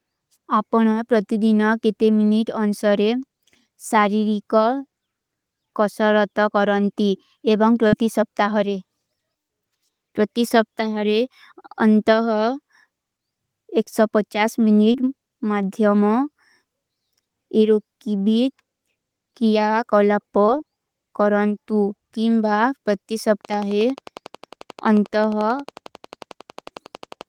ଆପନା ପ୍ରତି ଦିନା କେତେ ମିନୀଚ ଅନ୍ସରେ ସାରୀରୀକା କସରତ କରନ୍ତୀ ଏବଂଗ ତ୍ରତି ସପ୍ତା ହରେ। ତ୍ରତି ସପ୍ତା ହରେ ଅନ୍ତହ ଏକସପଚାସ ମିନୀଚ ମାଧ୍ଯମା ଇରୁକିବିତ କିଯା କଲପପ କରନ୍ତୁ କିମ ଭାଵ ପ୍ରତି ସପ୍ତା ହେ। ଅନ୍ତହ